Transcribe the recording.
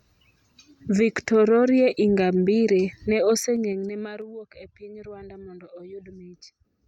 Victoroire Ingabire ne osegeng'ne mar wuok e piny Rwanda mondo oyud mich